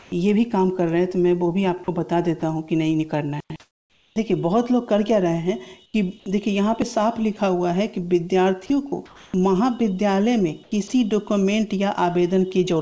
ये भी काम कर रहे हैं तो मैं वो भी आपको बता देता हूँ कि नहीं नहीं करना है देखिए बहुत लोग कर क्या रहे हैं कि देखिए यहाँ पे साफ लिखा हुआ है कि विद्यार्थियों को महाविद्यालय में किसी डॉक्यूमेंट या आवेदन की ज़रूरत